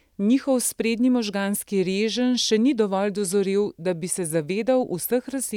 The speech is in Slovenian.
Njihov sprednji možganski reženj še ni dovolj dozorel, da bi se zavedal vseh